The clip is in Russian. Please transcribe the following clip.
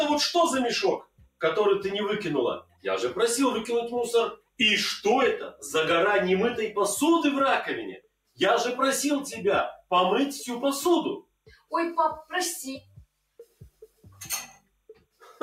вот что за мешок, который ты не выкинула? Я же просил выкинуть мусор. И что это за гора немытой посуды в раковине? Я же просил тебя помыть всю посуду. Ой, пап, прости.